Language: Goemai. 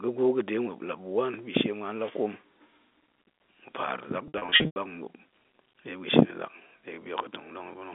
ga̱gwo ga̱d muop, la pa̱ wan bishie muan la kwom, lap langship ba mmuop ɗe muop ga̱shin yi zak ɗe bihok ga̱ tong ɗong yi pa̱na,